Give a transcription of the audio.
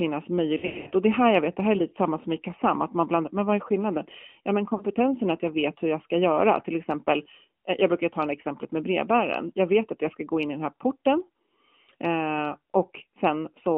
finnas möjlighet. Och det här jag vet, det här är lite samma som i KASAM, att man blandar, men vad är skillnaden? Ja, men kompetensen är att jag vet hur jag ska göra, till exempel, eh, jag brukar ta en exemplet med brevbäraren. Jag vet att jag ska gå in i den här porten Eh, och sen så